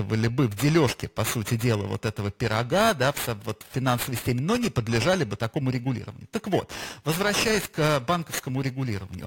бы в дележке, по сути дела, вот этого пирога, да, в, вот, в финансовой системе, но не подлежали бы такому регулированию. Так вот, возвращаясь к банковскому регулированию,